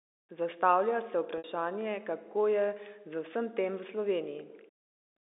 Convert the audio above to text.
Zastavlja se vprašanje, kako je z vsem tem v Sloveniji?